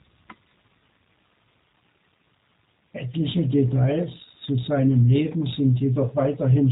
Etliche Details zu seinem Leben sind jedoch weiterhin